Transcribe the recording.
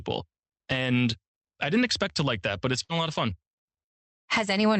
people. And I didn't expect to like that, but it's been a lot of fun. Has anyone